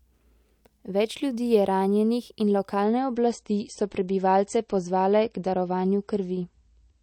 Več ljudi je ranjenih in lokalne oblasti so prebivalce pozvale k darovanju krvi.